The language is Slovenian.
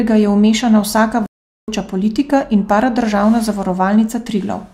je vmešana vsaka vladajoča politika, in paradržavna Zavarovalnica Triglav.